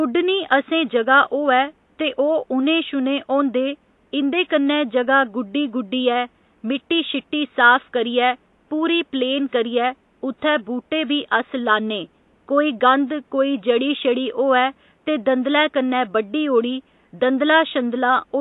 गुड्डनी असें जगह होऐ ते ओह् ऊने शुने होंदे इं'दे कन्नै जगह गुड्डी गुड्डियै मिट्टी शिट्टी साफ करियै पूरी प्लेन करियै उत्थै बूह्टे बी अस लान्नै कोई गंद कोई जड़ी शड़ी होऐ ते दंदलै कन्नै बड्ढी ओड़ी दंदलां शंदलां